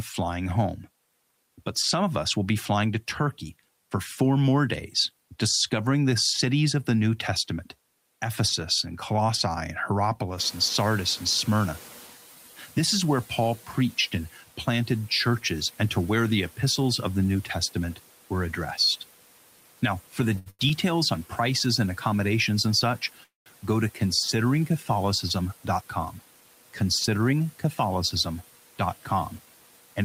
flying home. But some of us will be flying to Turkey for four more days, discovering the cities of the New Testament Ephesus and Colossae and Hierapolis and Sardis and Smyrna, this is where Paul preached and planted churches and to where the epistles of the New Testament were addressed. Now, for the details on prices and accommodations and such, go to consideringcatholicism.com. Consideringcatholicism.com. And